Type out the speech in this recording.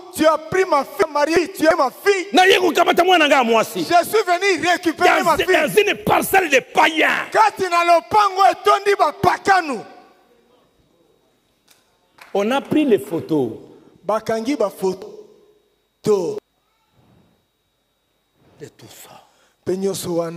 tu as pris ma fille tu as marié ma fille na kokamata mwana ngai ya mwasi je suis venu récupérer ma fille dans une parcelle de païens kati na lopango etondi bapakanu on a pris les photos bakangi photo de tout ça mpe